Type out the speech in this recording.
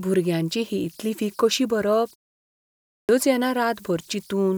भुरग्यांची ही इतली फी कशी भरप? न्हीदच येना रातभर चिंतून.